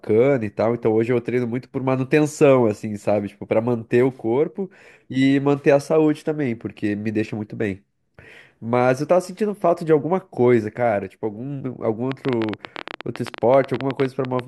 bacana e tal. Então hoje eu treino muito por manutenção, assim, sabe? Tipo, pra manter o corpo e manter a saúde também, porque me deixa muito bem. Mas eu tava sentindo falta de alguma coisa, cara. Tipo, algum, algum outro, outro esporte, alguma coisa pra